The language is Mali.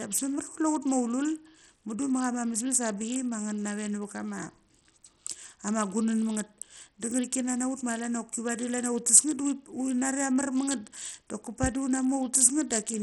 angebes mamar hia kule chut machulul, mundie ma cha ma mesmes avangbichai ma nge nave nevet kama ama gunang ma ngat de nge chichina na ut ma klan chia vachi klan chia utes ngat de u chi nari chia amer me ngat doki vadi u na mu utes ngat dak